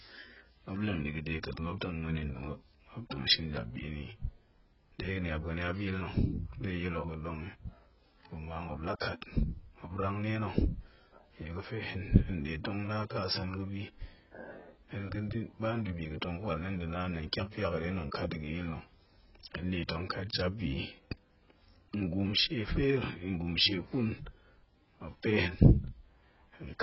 muop nleng ɗi ga̱dekek muop tong muen yi nda̱ muop muop tong ghin jabbi nna̱ yi de niap ga̱niap yil nna̱, ɗe yil hok ga̱ɗa̱ng yi kuma muop lakat muop rangnie na̱, nnie ga̱fe hen, hen nɗe tong na kasan ga̱bi, hen ga̱nda̱ ba nda̱bi ga̱tong kwal na̱ nda̱ naan nɗa̱a̱n tyakpya ga̱ɗe na̱ tong kat yi ga̱yil nna̱, hen nɗe tong kat jabbi yi, ngum shie fer, ngum shie kun, muop pa̱ hen, hen